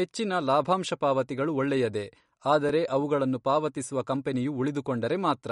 ಹೆಚ್ಚಿನ ಲಾಭಾಂಶ ಪಾವತಿಗಳು ಒಳ್ಳೆಯದೇ, ಆದರೆ ಅವುಗಳನ್ನು ಪಾವತಿಸುವ ಕಂಪನಿಯು ಉಳಿದುಕೊಂಡರೆ ಮಾತ್ರ.